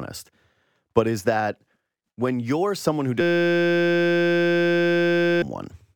honest, but is that when you're someone who doesn't someone,